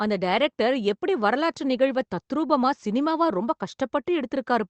அந்த டைரக்டர் எப்படி வரலாற்று நிகழ்வை தத்ரூபமா சினிமாவா ரொம்ப கஷ்டப்பட்டு எடுத்து இருக்காருப்பா.